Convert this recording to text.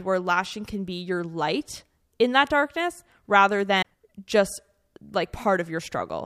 where lashing can be your light in that darkness rather than just like part of your struggle.